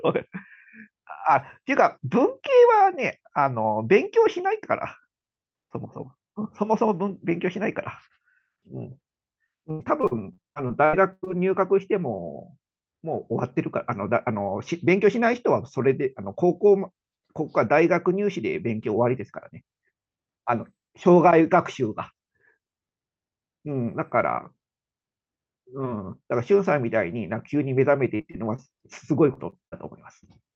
あ、っていうか、文系はね、あの、勉強しないから、そもそも。そもそも文勉強しないから。うん。うん、多分、あの、大学入学しても、もう終わってるから、あの、だ、あの、し、勉強しない人はそれで、あの、高校も、ここは大学入試で勉強終わりですからね。あの、生涯学習が。うん、だから、うん、だから、しゅんさんみたいに、なんか急に目覚めてっていうのは、すすごいことだと思います。